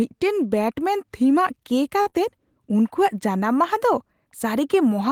ᱢᱤᱫᱴᱟᱝ ᱵᱮᱴᱢᱮᱹᱱᱼᱛᱷᱤᱢᱟᱱ ᱠᱮᱠ ᱟᱛᱮᱫ ᱩᱱᱠᱩᱣᱟᱜ ᱡᱟᱱᱟᱢ ᱢᱟᱦᱟ ᱫᱚ ᱥᱟᱹᱨᱤᱜᱮ